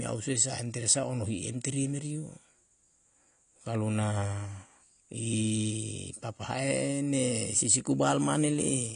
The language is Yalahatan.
yau sue sae entere sa ono hi entri merio. kalu na i papahae ne si siku bal mane le'e